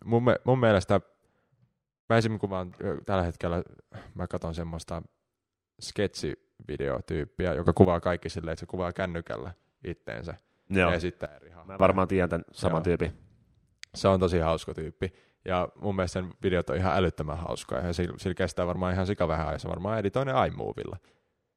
Mun, mun mielestä, mä esimerkiksi kun mä oon, tällä hetkellä, mä katson semmoista sketsivideotyyppiä, joka kuvaa kaikki silleen, että se kuvaa kännykällä itteensä Joo. ja esittää eri hahmoja. Mä varmaan tiedän tämän saman Joo. tyypin. Se on tosi hauska tyyppi. Ja mun mielestä sen videot on ihan älyttömän hauskaa. Ja sillä, sillä kestää varmaan ihan sika vähän ja se varmaan editoinen iMovilla.